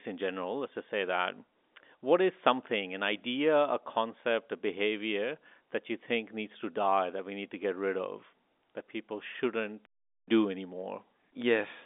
in general, let's just say that, what is something, an idea, a concept, a behavior that you think needs to die, that we need to get rid of, that people shouldn't do anymore? Yes,